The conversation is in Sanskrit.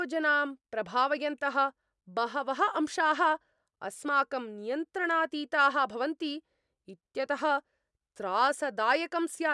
परियोजनां प्रभावयन्तः बहवः अंशाः अस्माकं नियन्त्रणातीताः भवन्ति इत्यतः त्रासदायकं स्यात्।